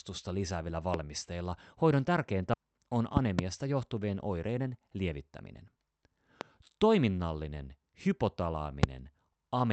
lisäävillä valmisteilla. Hoidon tärkein on anemiasta johtuvien oireiden lievittäminen. Toiminnallinen hypotalaaminen